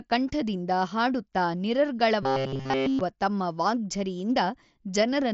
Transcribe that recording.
ಕಂಠದಿಂದ ಹಾಡುತ್ತಾ ನಿರರ್ಗಳವಾಗಿ ಹರಿಯುವ ತಮ್ಮ ವಾಗ್ಝರಿಯಿಂದ ಜನರನ್ನು